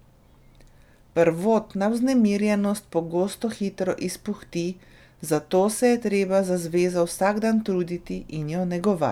Prvotna vznemirjenost pogosto hitro izpuhti, zato se je treba za zvezo vsak dan truditi in jo negovati.